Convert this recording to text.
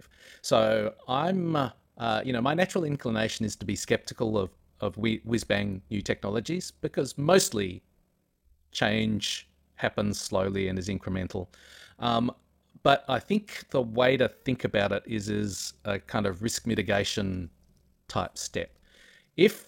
So I'm uh, uh, you know, my natural inclination is to be skeptical of of whiz bang new technologies because mostly change happens slowly and is incremental. Um, but I think the way to think about it is is a kind of risk mitigation type step. If